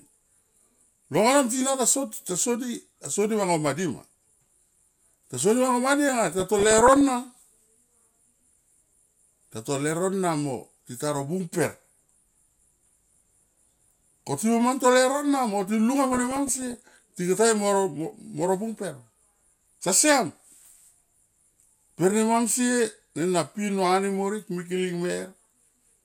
long vanem tina ta sodi, sodi va ngo ma di va. Taso di va ngoma di nga ta to leuro na, ta to leuro na mo, tita ro bung per ko ti mo ma to leuro na mo tilung nga mo ne mamsie tikia mai mo ro bung per sa siam per ne mamsie ne na pir no ari morik mikiling mer